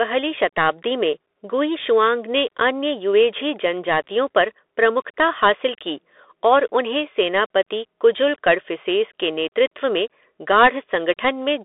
पहली शताब्दी में गुइशुआंग ने अन्य युएझी जनजातियों पर प्रमुखता हासिल की और उन्हें सेनापति कुजुल कडफिसेस के नेतृत्व में गाढ़ संगठन में